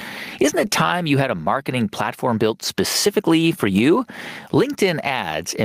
Isn't it time you had a marketing platform built specifically for you? LinkedIn Ads